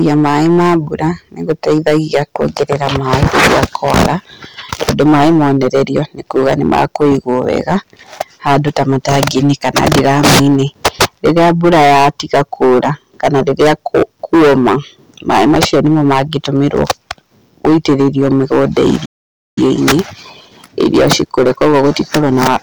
maĩ ma mbura nĩ gũteithagia kuongerera maĩ rĩrĩa kwara, tondũ maĩ monererio nĩ kuuga nĩ makũigwo wega, handũ ta matangi-inĩ kana ndiramu-inĩ rĩrĩa mbura yatiga kuura kana rĩrĩa kuoma, maĩ macio nĩmo mangĩtũmĩrwo gũitĩrĩrio mĩgũnda irio-inĩ, irio cikũre, koguo